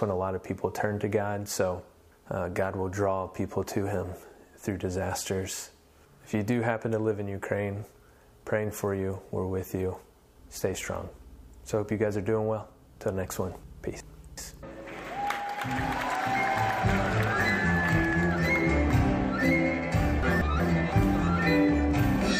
when a lot of people turn to God. So uh, God will draw people to Him through disasters. If you do happen to live in Ukraine, praying for you, we're with you. Stay strong. So I hope you guys are doing well. Till next one, peace.